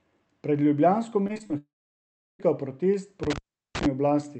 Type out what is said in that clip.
Pred ljubljansko mestno potekal protest oblasti.